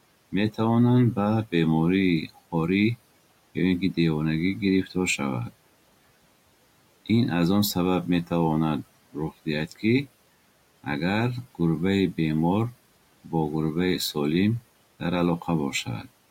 метавонанд ба бемории ҳорӣ, ё ин ки девонагӣ гирифтор шаванд. Ин аз он сабаб метавонад рух диҳад, ки агар гурбаи бемор бо гурбаи солим дар алоқа бошад.